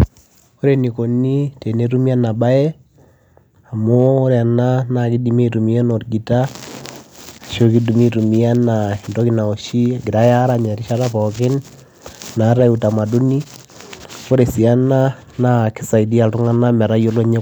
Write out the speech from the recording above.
Ore inikonii tenetumii enaa bayee amuu oree enaa naa kidimi aaitumia enaa orgitaa ashuu kidimi aaitumia enaa entokii nawaoshii igirae aaranch erishtaa pookin ñaatae utamaduni oree si ena naa kisaidiaa ilntunganak metayiolo utamaduni